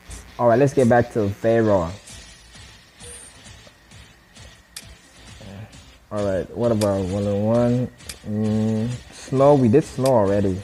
Alright, let's get back to Pharaoh. Alright, what about 101? Mm, snow, we did snow already.